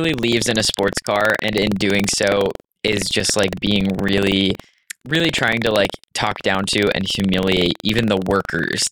leaves in a sports car. And in doing so, is just like being really really trying to like talk down to and humiliate even the workers